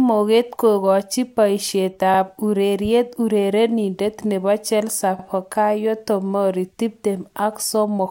chemoget kokochi poishetap urereriet urerenindet nebo chelsea, FikayoTomori, tiptem ak somok